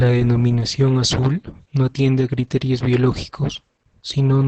La denominación azul no atiende a criterios biológicos, sino